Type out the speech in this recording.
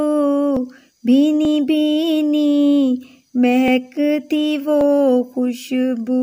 भीनी भीनी महकती वो खुशबू